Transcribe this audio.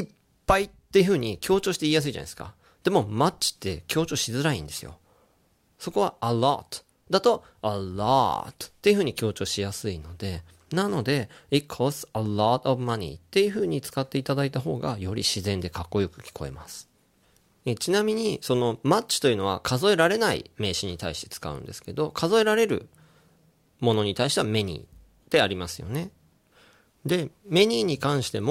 っぱいっていう風に強調して言いやすいじゃないですか。でも、マッチって強調しづらいんですよ。そこは a lot だと a lot っていう風に強調しやすいので、なので、it costs a lot of money っていう風に使っていただいた方がより自然でかっこよく聞こえます。ちなみに、そのマッチというのは数えられない名詞に対して使うんですけど、数えられるものに対しては many ってありますよね。で、メニーに関して